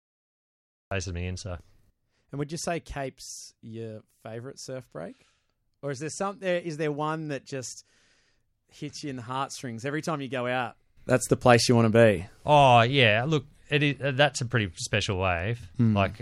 chases me in. So, and would you say Cape's your favorite surf break, or is there some there? Is there one that just hits you in the heartstrings every time you go out. That's the place you want to be. Oh yeah, look, it is, uh, that's a pretty special wave. Mm. Like,